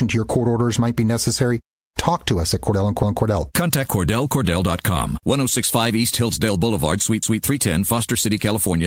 to your court orders might be necessary, talk to us at Cordell & Cordell. Contact CordellCordell.com, 1065 East Hillsdale Boulevard, Suite 310, Foster City, California,